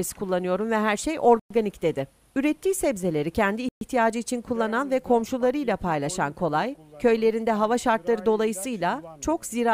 kullanıyorum ve her şey organik dedi. Ürettiği sebzeleri kendi ihtiyacı için kullanan ve komşularıyla paylaşan Kolay, köylerinde hava şartları dolayısıyla çok zirai